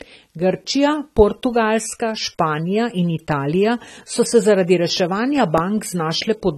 Grčija, Portugalska, Španija in Italija so se zaradi reševanja bank znašle pod